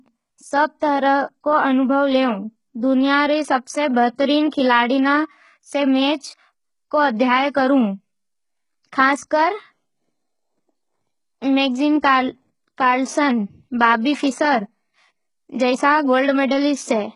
सै ग्रैंडमास्टर स्तर तक पहुंचण खातर लगातार अभ्यास करूं। मैं बड़े खिलाड़ियों सै मुकाबला करूं, हार सै सीखूं अने अपनी मानसिक मजबूती बनावूं।